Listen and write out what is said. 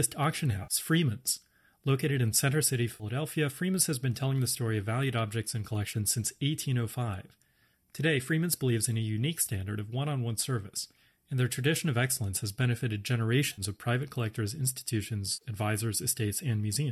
auction house, Freeman's. Located in Center City, Philadelphia, Freeman's has been telling the story of valued objects and collections since 1805. Today, Freeman's believes in a unique standard of one on one service, and their tradition of excellence has benefited generations of private collectors, institutions, advisors, estates, and museums.